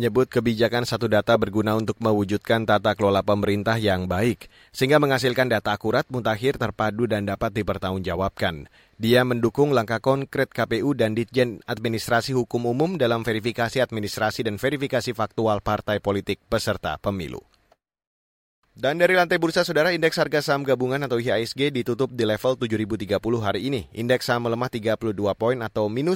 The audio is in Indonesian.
menyebut kebijakan satu data berguna untuk mewujudkan tata kelola pemerintah yang baik, sehingga menghasilkan data akurat, mutakhir, terpadu, dan dapat dipertanggungjawabkan. Dia mendukung langkah konkret KPU dan Ditjen Administrasi Hukum Umum dalam verifikasi administrasi dan verifikasi faktual partai politik peserta pemilu. Dan dari lantai bursa saudara indeks harga saham gabungan atau IHSG ditutup di level 7030 hari ini. Indeks saham melemah 32 poin atau minus